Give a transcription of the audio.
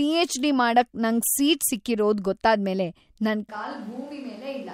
PhD. ಮಾಡಕ್ ನಂಗ್ seat ಸಿಕ್ಕಿರೋದ್‌ ಗೊತ್ತಾದ್ಮೇಲೆ ನನ್‌ ಕಾಲು ಭೂಮಿ ಮೇಲೇ ಇಲ್ಲ.